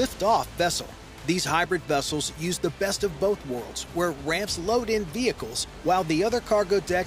lift-off vessel. These hybrid vessels use the best of both worlds, where ramps load in vehicles while the other cargo decks